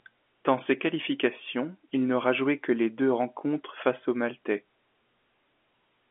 Dans ces qualifications, ll n'aura joué que les deux rencontres face aux maltais.